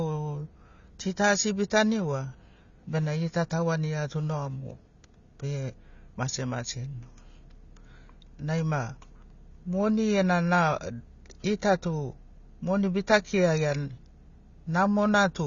ma gena